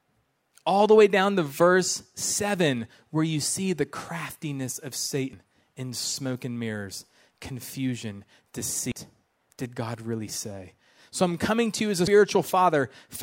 all the way down to verse 7, where you see the craftiness of Satan in smoke and mirrors, confusion, deceit. Did God really say? So I'm coming to you as a spiritual father,